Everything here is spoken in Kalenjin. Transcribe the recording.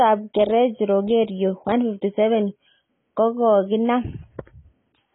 ap kerej Rogerio 157ko kokinap